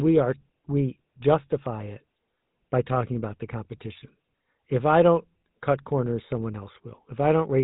we are we justify it by talking about the competition if i don't cut corners someone else will if i don't race